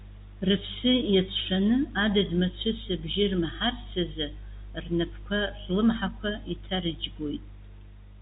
Рыԥсы иацәшәаны, адыд мацәыс абжьы рмаҳарц азы рнапқәа рлымҳақәа иҭарыџьгәоит.